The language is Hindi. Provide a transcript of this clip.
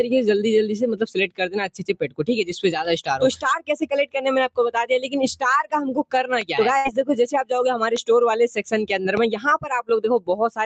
तरीके से जल्दी जल्दी से मतलब सेलेक्ट कर देना अच्छे अच्छे पेट को ठीक है जिसपे ज्यादा स्टार तो स्टार कैसे कलेक्ट करने मैंने आपको बता दिया लेकिन स्टार का हमको करना क्या तो इस देखो जैसे आप जाओगे हमारे स्टोर वाले सेक्शन के अंदर में यहाँ पर आप लोग देखो बहुत सारे